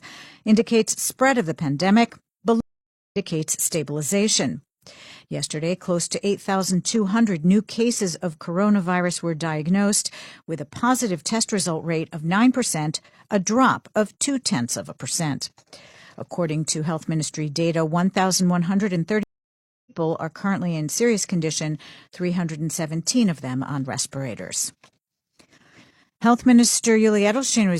indicates spread of the pandemic. Below indicates stabilization. Yesterday, close to 8,200 new cases of coronavirus were diagnosed, with a positive test result rate of 9%, a drop of two tenths of a percent. According to health ministry data, 1,132 people are currently in serious condition, 317 of them on respirators. Health Minister Yuli Edelstein was